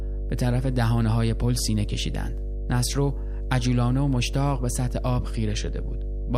به طرف دهانه های پل سینه کشیدند نصرو عجولانه و مشتاق به سطح آب خیره شده بود